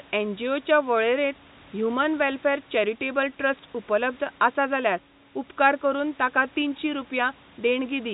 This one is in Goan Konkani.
एनजीओच्या वळेरेंत ह्यूमन वॅलफॅर चॅरिटेबल ट्रस्ट उपलब्ध आसा जाल्यार उपकार करून ताका तीनशीं रुपया देणगी दी.